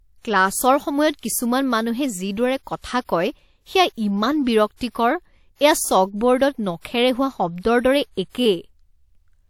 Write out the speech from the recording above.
ক্লাছৰ সময়ত কিছুমান মানুহে যিদৰে কথা কয় সেয়া ইমান বিৰক্তিকৰ, এয়া চকবোৰ্ডত নখেৰে হোৱা শব্দৰ দৰে একে।